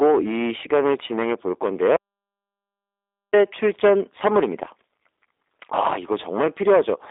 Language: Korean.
이 시간을 진행해 볼 건데요. 번째 출전 선물입니다. 아, 이거 정말 필요하죠.